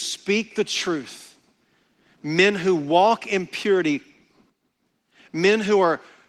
speak the truth, men who walk in purity, men who are